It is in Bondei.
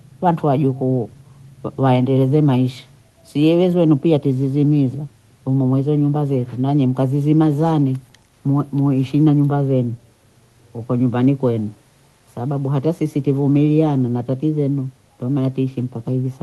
wantu wajukuu wa- waendeleze Maisha siye weziwenu pia tizizimiza humwo mwezenu mbazetu nanyi mkazizima zani mwe- mweishi na nyumba zenu huko nyumbani kwenu sababu hata sisi tivumiliane matatizenu tumeatishi mpaka hivi